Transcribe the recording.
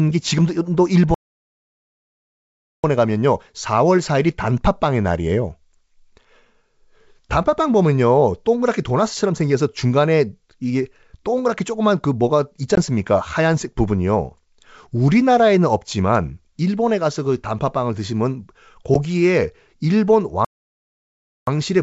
게 지금도 일본에 가면요. 4월 4일이 단팥빵의 날이에요. 단팥빵 보면요. 동그랗게 도나스처럼 생겨서 중간에 이게 동그랗게 조그만 그 뭐가 있지 않습니까? 하얀색 부분이요. 우리나라에는 없지만 일본에 가서 그 단팥빵을 드시면 거기에 일본 왕실의